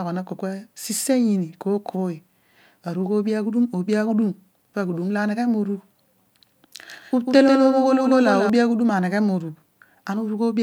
nogho na kua l sisein yini kooy, kooy kooy arugh oobi aghudu pad aghudu olo aneghe morugh etein obho ughol ughol oobi aghudum aneghe morugh oobi ughudum, amen ano urugh oobi